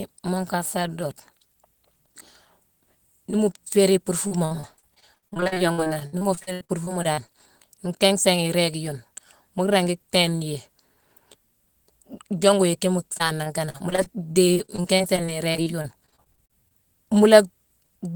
mongkane a saadode, nii mu féérine purfumama, mu la yongu nangh, nii ma féérine purfumama dan, nkinghsone iréég yune, mu ringi tééne yi, jongu yi kiine mu saana nangh kanane. Mu la dhéye nkinghsone iréég yune, mu la